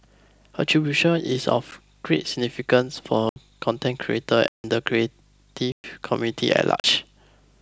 attribution is of great significance for a content creator and the creative community at large